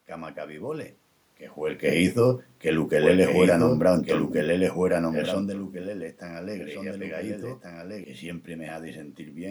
Kamakawiwo'ole, que hue el que hizu que l'ukelele huera anombrau en tol mundu. El son del ukelele es tan alegri i apegaízu que siempri me hazi sentil bien